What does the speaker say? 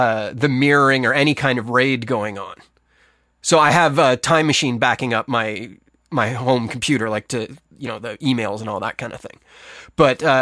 uh, the mirroring or any kind of raid going on. So I have a time machine backing up my my home computer, like to you know the emails and all that kind of thing. But uh,